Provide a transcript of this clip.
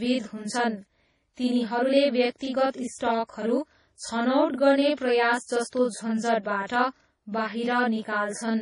विविध हुन्छन्, तिनीहरूले व्यक्तिगत स्टकहरू छनौट गर्ने प्रयास जस्तो झन्झटबाट बाहिर निकाल्छन्।